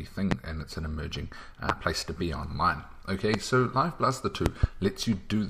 thing and it's an emerging uh, place to be online. Okay, so Live Blaster 2 lets you do